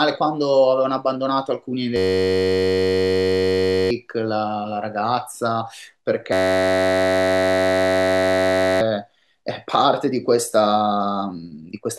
quando avevano abbandonato alcuni degli Rick, la, la ragazza, perché essere eh, parte di questa, di questa